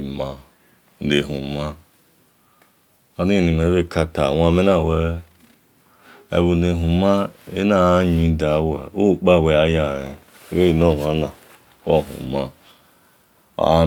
ma ebimen kata ban menawe ebho ne huma onu gha yin da uwe, uhukpa uwe khian ya len aghamien